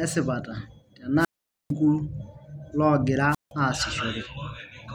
esipata, tenaa keshuku loogira aasishore.